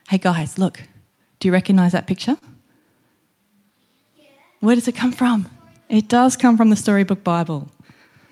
Hey guys, look, do you recognize that picture? Where does it come from? It does come from the storybook Bible.